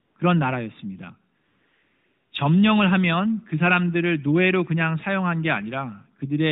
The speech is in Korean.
그런 나라였습니다. 점령을 하면 그 사람들을 노예로 그냥 사용한 게 아니라 그들의